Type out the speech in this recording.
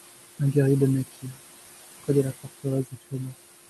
un guerrier danakil, près de la forteresse de Turban.